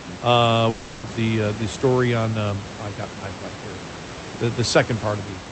Mm-hmm. Uh, it? The uh, the story on um, I got my blank here. The the second part of the